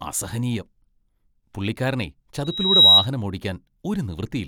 അസഹനീയം. പുള്ളിക്കാരനെ ചതുപ്പിലൂടെ വാഹനമോടിക്കാൻ ഒരു നിവൃത്തിയില്ല.